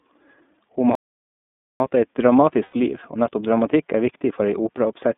Ho må ha hatt eit dramatisk liv, og nettopp dramatikk er viktig for ei operaoppsetjing.